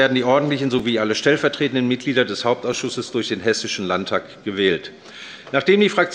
werden die ordentlichen sowie alle stellvertretenden Mitglieder des Hauptausschusses durch den Hessischen Landtag gewählt. Nachdem die Fraktion